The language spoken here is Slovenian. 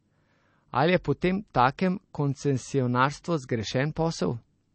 Ali je potemtakem koncesionarstvo zgrešen posel?